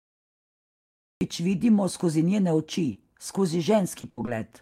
prvič vidimo skozi njene oči, skozi ženski pogled.